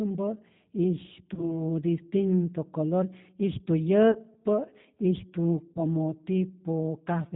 ijtu distinto color, ijtu yäkpä, ijtu como tipo